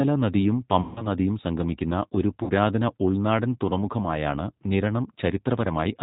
നദിയും പമ്പ നദിയും സംഗമിക്കുന്ന ഒരു പുരാതന ഉൾനാടൻ തുറമുഖമായാണ് നിരണം ചരിത്രപരമായി